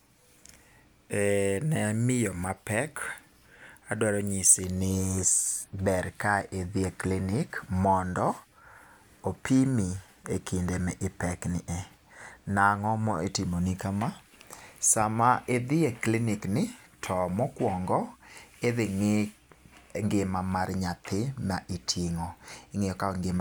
Eh ne miyo mapek, adwaro nyisi ni ber ka idhi e klinik mondo opimi ekinde ma ipekno. Nang'o itimoni kama? Sama idhi e klinik ni to mokuongo idhi ng'i ngima mar nyathi ma iting'o. Idhi ng'i ka ngimane